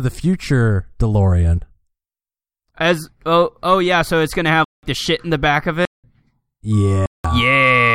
the Future DeLorean. As oh oh yeah, so it's gonna have the shit in the back of it. Yeah. Yeah.